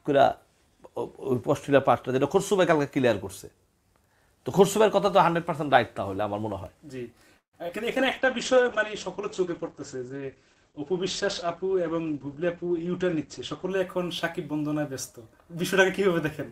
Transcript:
করে ওই অস্ট্রেলিয়া পাঁচটা যেটা খরসুবাই কালকে ক্লিয়ার করছে তো খরসুবের কথা তো হান্ড্রেড পার্সেন্ট রাইট তাহলে আমার মনে হয় জি কিন্তু এখানে একটা বিষয় মানে সকলের চোখে পড়তেছে যে উপবিশ্বাস আপু এবং ভুবলি আপু ইউটার নিচ্ছে সকলে এখন সাকিব বন্দনায় ব্যস্ত বিষয়টাকে কিভাবে দেখেন